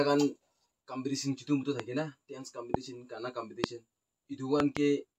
গান কম্পিটিশ্যন যিটো মতো থাকে না ডেন্স কম্পিটিশ্যন গানা কম্পিটিশ্যন ইটো গানকে